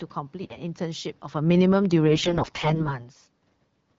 to complete an internship of a minimum duration of 10 months.